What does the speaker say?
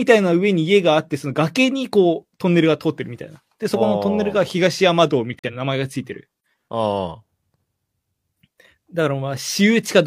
たいな上に家があってその崖にこうトンネルが通ってるみたいなでそこのトンネルが東山道みたな名前がついてるああだからまあ私有地か